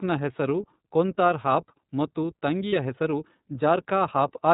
ಹೆಸರು ಕೊಂತಾರ್ ಹಾಪ್ ಮತ್ತು ತಂಗಿಯ ಹೆಸರು ಜಾರ್ಖ ಹಾಪ್